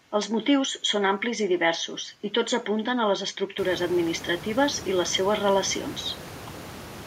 Els motius són amplis i diversos, i tots apunten a les estructures administratives i les seues relacions.